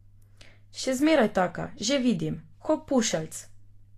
Še zmeraj taka, že vidim, ko pušelc.